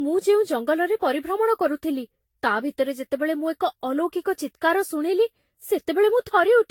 ମୁଁ ଯେଉଁ ଜଙ୍ଗଲରେ ପରିଭ୍ରମଣ କରୁଥିଲି, ତା' ଭିତରେ ଯେତେବେଳେ ମୁଁ ଏକ ଅଲୌକିକ ଚିତ୍କାର ଶୁଣିଲି ସେତେବେଳେ ମୁଁ ଥରିଉଠିଲି।